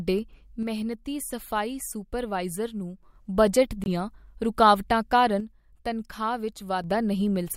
ਮਿਹਨਤੀ ਸਫ਼ਾਈ ਸੁਪਰਵਾਈਜ਼ਰ ਨੂੰ ਬਜਟ ਦੀਆਂ ਰੁਕਾਵਟਾਂ ਕਾਰਨ ਤਨਖਾਹ ਵਿੱਚ ਵਾਧਾ ਨਹੀਂ ਮਿਲ